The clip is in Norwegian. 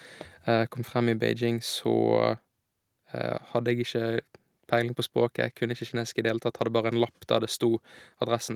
Kom frem i Beijing, så hadde jeg ikke peiling på språket, kunne ikke kinesisk i det hele tatt, hadde bare en lapp der det stod adressen